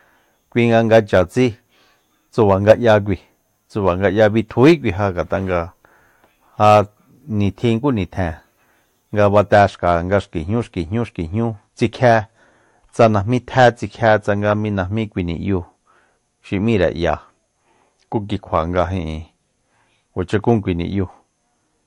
kui nga chatsí tsuba nga'ya kui tsuba nga'ya bitjují kui ja ngat'a nga ja nitjin ku nitjen nga bate xka nga xki jñu xki jñu xki jñú tsikjié tsa najmítjé tsikjié tsa mí najmí kui ni'yu xi m'íre 'ya ku ki kjua ijin kuacha kún kui ni'yu